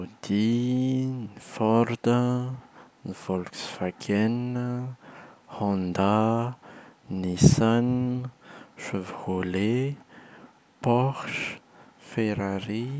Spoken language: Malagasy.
Audi, ny Ford an, ny Volkswagen, Honda, Nissan, Chevrolet, Porsche, Ferrari,